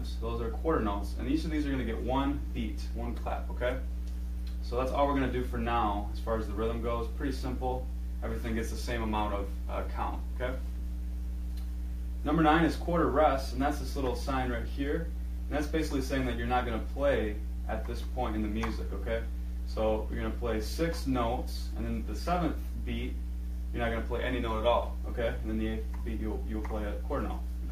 Those are quarter notes, and each of these are going to get one beat, one clap. Okay, so that's all we're going to do for now as far as the rhythm goes. Pretty simple. Everything gets the same amount of uh, count. Okay. Number nine is quarter rest, and that's this little sign right here. And that's basically saying that you're not going to play at this point in the music. Okay. So you're going to play six notes, and then the seventh beat, you're not going to play any note at all, okay? And then the eighth beat, you'll, you'll play a quarter note,